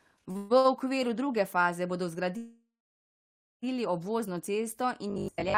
V okviru druge faze bodo zgradili obvozno cesto in izpeljali deviacijo poljske poti.